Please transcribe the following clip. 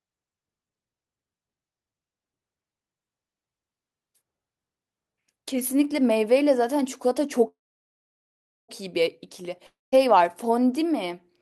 Kesinlikle meyveyle zaten çikolata çok iyi bir ikili. Şey var, fondi mi?